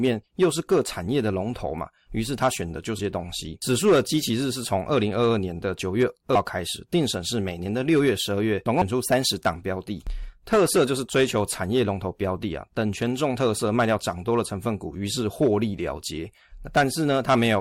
面，又是各产业的龙头嘛，于是它选的就是些东西。指数的基期日是从二零二二年的九月二号开始，定审是每年的六月、十二月，总共出三十档标的，特色就是追求产业龙头标的啊，等权重特色卖掉涨多的成分股，于是获利了结。但是呢，它没有